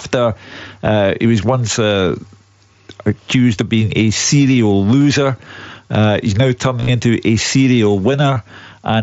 after. Uh, he was once uh, accused of being a serial loser. Uh, he's now turning into a serial winner, and